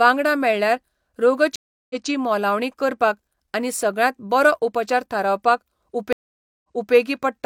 वांगडा मेळ्ळ्यार, रोगचिकित्सेची मोलावणी करपाक आनी सगळ्यांत बरो उपचार थारावपाक उपेगी पडटा.